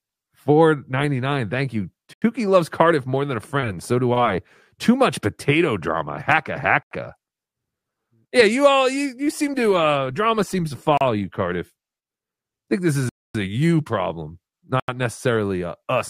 499. Thank you. Tuki loves Cardiff more than a friend. So do I. Too much potato drama. Hacka hacka. Yeah, you all you you seem to uh drama seems to follow you, Cardiff. I think this is a you problem, not necessarily a us